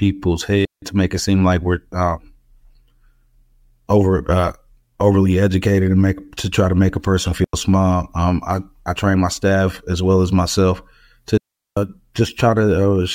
people's head to make it seem like we're um, over uh, overly educated and make to try to make a person feel small. Um, I I train my staff as well as myself to uh, just try to uh,